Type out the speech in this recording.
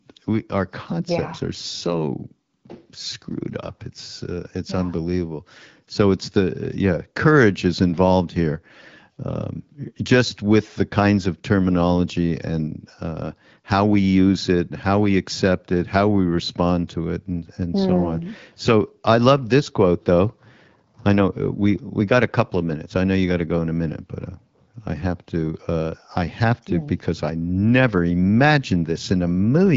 we, our concepts yeah. are so screwed up. It's uh, it's yeah. unbelievable. So it's the yeah courage is involved here, um, just with the kinds of terminology and uh, how we use it, how we accept it, how we respond to it, and and mm. so on. So I love this quote though. I know uh, we we got a couple of minutes. I know you got to go in a minute, but. Uh, I have to, uh, I have to, hmm. because I never imagined this in a million